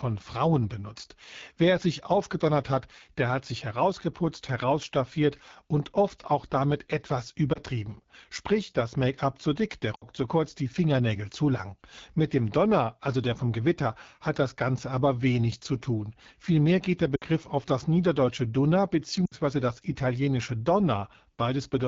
von Frauen benutzt. Wer sich aufgedonnert hat, der hat sich herausgeputzt, herausstaffiert und oft auch damit etwas übertrieben. Sprich, das Make-up zu dick, der Rock zu kurz, die Fingernägel zu lang. Mit dem Donner, also der vom Gewitter, hat das Ganze aber wenig zu tun. Vielmehr geht der Begriff auf das niederdeutsche Dunner bzw. das italienische Donner, beides